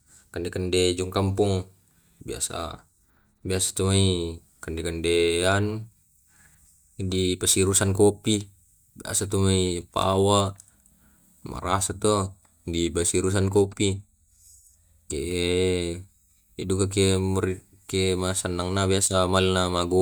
masannang na to